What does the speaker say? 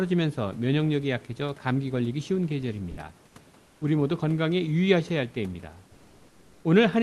벌어지면서 면역력이 약해져 감기 걸리기 쉬운 계절입니다. 우리 모두 건강에 유의하셔야 할 때입니다. 오늘